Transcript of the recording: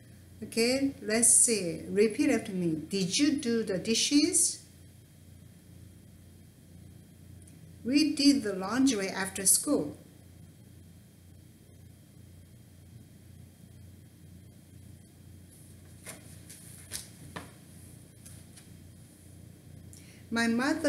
Okay, let's see. Repeat after me. Did you do the dishes? We did the laundry after school. My mother